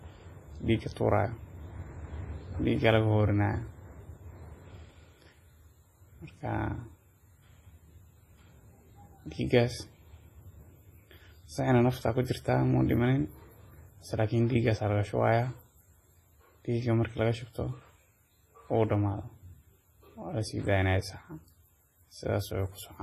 diiga turaayo, marka diiga, sacana nafta ayaa kujirtaa muu dimanin lakin diiga ayaa laga shubaaya, diiga marku damaado waa la sidaaynaya saca saas ayuu kusoconaya